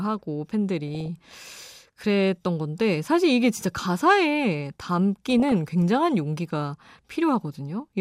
하고 팬들이 그랬던 건데 사실 이게 진짜 가사에 담기는 굉장한 용기가 필요하거든요.